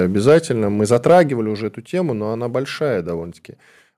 обязательно. Мы затрагивали уже эту тему, но она большая довольно-таки.